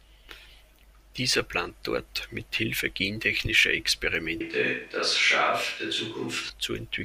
Dieser plant dort mit Hilfe gentechnischer Experimente das „Schaf der Zukunft“ zu entwickeln.